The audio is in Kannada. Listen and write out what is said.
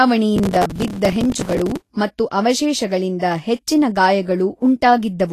ಮೇಲ್ಛಾವಣಿಯಿಂದ ಬಿದ್ದ ಹೆಂಚುಗಳು ಮತ್ತು ಅವಶೇಷಗಳಿಂದ ಹೆಚ್ಚಿನ ಗಾಯಗಳು ಉಂಟಾಗಿದ್ದವು.